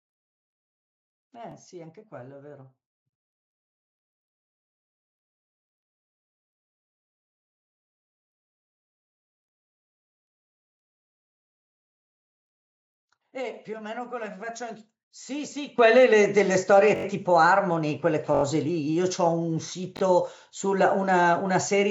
Eh sì, anche quello è vero. E più o meno quello che faccio anche... Sì, sì, quelle le- delle storie tipo Harmony, quelle cose lì. Io ho un sito, sulla, una, una serie sulla